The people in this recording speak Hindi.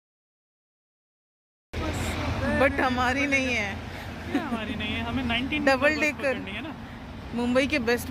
बस बस बट हमारी नहीं है हमारी नहीं है हमें नाइनटीन डबल डेकर है ना मुंबई के बेस्ट